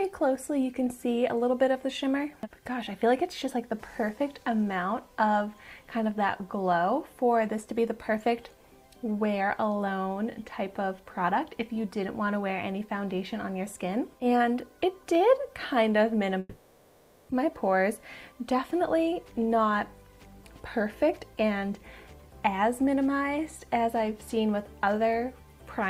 closely, you can see a little bit of the shimmer. But gosh, I feel like it's just like the perfect amount of kind of that glow for this to be the perfect wear alone type of product if you didn't want to wear any foundation on your skin. And it did kind of minimize my pores. Definitely not perfect and as minimized as I've seen with other